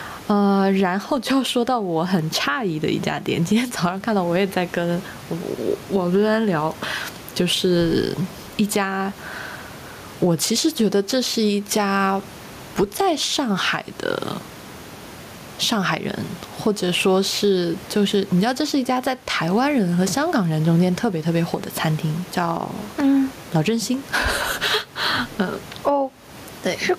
呃，然后就要说到我很诧异的一家店。今天早上看到，我也在跟我我我聊，就是一家，我其实觉得这是一家不在上海的上海人，或者说是就是你知道，这是一家在台湾人和香港人中间特别特别火的餐厅，叫嗯老正兴，嗯 哦。是